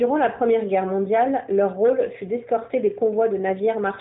Durant la Première Guerre mondiale, leur rôle fut d'escorter des convois de navires